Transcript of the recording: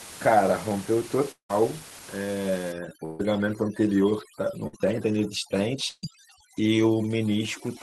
Cara, rompeu total. É, o ligamento anterior tá- não tem, tá inexistente. E o menisco tá